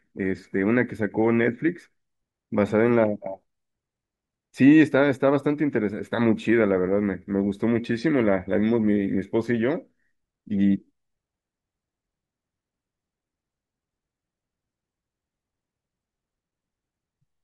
este, una que sacó Netflix, basada en la, Sí, está, está bastante interesante, está muy chida, la verdad, me, me gustó muchísimo, la, la vimos mi, mi esposa y yo, y